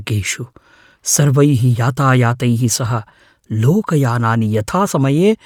मार्गेषु सर्वैः यातायातैः सह लोकयानानि यथासमये